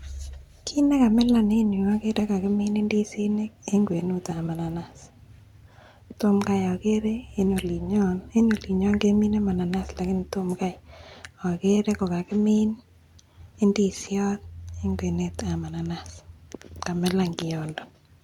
Kit nekamilan en yu ogere kagimin indisinik en kwenutab mananas, tom kai ogere en olinyon. En olinyon kemine manans lakini tom kai ogere kogakimin indisiot en kwenetab mananas kamilan kiondo.